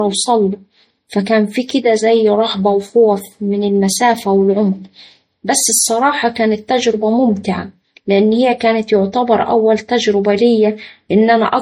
أوصله فكان فيه كدا زي رهبة وخوف من المسافة والعمق بس الصراحة كانت تجربة ممتعة لأن هيه كانت يعتبر أول تجربة ليا إن أنا